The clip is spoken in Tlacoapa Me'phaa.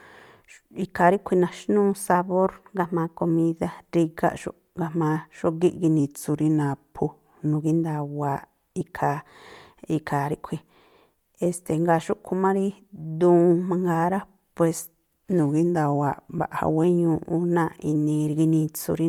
Ikhaa ríꞌkhui̱ naxnúú sabór ga̱jma̱a komídá drígáꞌxu̱ꞌ, ga̱jma̱a xógíꞌ ginitsu rí naphú. Nu̱gínda̱wa̱aꞌ ikhaa, ikhaa ríꞌkhui̱. Este jngáa̱ xúꞌkhui̱ má rí duun mangaa rá, pues nu̱gínda̱wa̱aꞌ mbaꞌja wéñuuꞌ ú náa̱ꞌ inii ginitsu rí